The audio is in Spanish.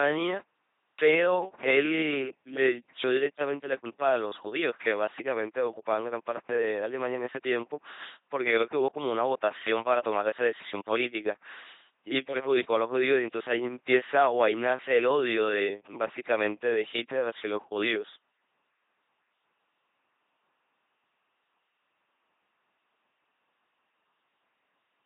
Alemania, pero él le echó directamente la culpa a los judíos, que básicamente ocupaban gran parte de Alemania en ese tiempo, porque creo que hubo como una votación para tomar esa decisión política y perjudicó a los judíos, y entonces ahí empieza o ahí nace el odio de básicamente de Hitler hacia los judíos.